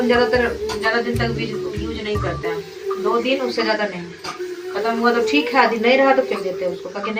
हम ज्यादातर ज्यादा दिन तक भी यूज नहीं करते हैं दो दिन उससे ज्यादा नहीं खत्म हुआ तो ठीक है आदि नहीं रहा तो फेंक देते हैं उसको ताकि